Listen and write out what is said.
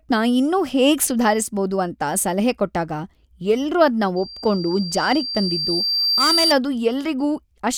ಇನ್ನೂ ಹೇಗ್‌ ಸುಧಾರಿಸ್ಬೋದು ಅಂತ ಸಲಹೆ ಕೊಟ್ಟಾಗ ಎಲ್ರೂ ಅದ್ನ ಒಪ್ಕೊಂಡು ಜಾರಿಗ್‌ ತಂದಿದ್ದು, ಆಮೇಲ್‌ ಅದು ಎಲ್ರಿಗೂ